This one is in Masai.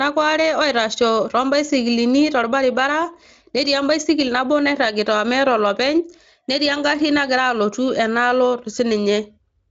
aare oitasho too baisikilini tolabaribara, netii ebaisikl nabo nairagita meeta olopeny, netii egari nagira alotu ena alo sii ninye.